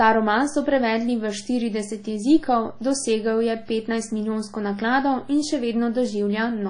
Ta roman so prevedli v štirideset jezikov, dosegel je petnajstmilijonsko naklado in še vedno doživlja